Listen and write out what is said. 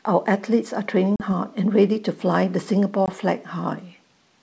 our athletes are training hard and ready to fly the Singapore flag high